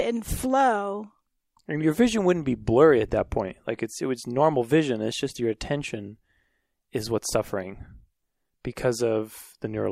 and flow. And your vision wouldn't be blurry at that point. Like it's it was normal vision, it's just your attention is what's suffering because of the